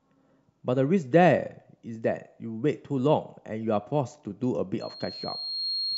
but the risk there is that you wait too long and you're forced to do a bit of catch up